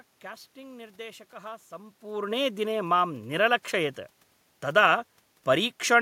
casting निर्देशकः सम्पूर्णे दिने मां निरलक्षयत् तदा परीक्षणे